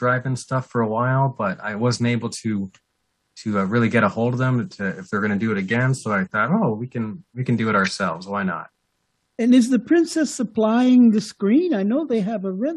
drive-in stuff for a while, but I wasn't able to to uh, really get a hold of them to, if they're going to do it again. So I thought, oh, we can we can do it ourselves. Why not? And is the Princess supplying the screen? I know they have a